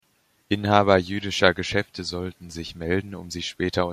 Inhaber jüdischer Geschäfte sollten sich melden, um sie später unter